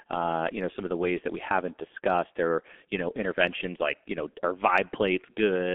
uh, you know some of the ways that we haven't discussed or you know interventions like you know are vibe plates good